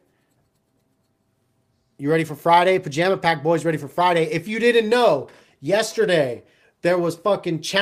You ready for Friday? Pajama Pack Boys ready for Friday. If you didn't know, yesterday there was fucking